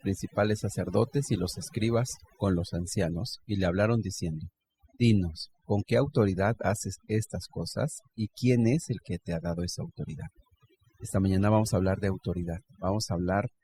principales sacerdotes y los escribas con los ancianos y le hablaron diciendo, Dinos, ¿con qué autoridad haces estas cosas y quién es el que te ha dado esa autoridad? Esta mañana vamos a hablar de autoridad, vamos a hablar